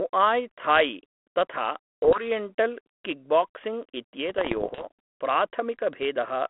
muay Thai तथा oriental kickboxing इत्येतयोः प्राथमिकभेदः